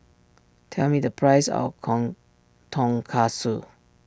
tell me the price of kong Tonkatsu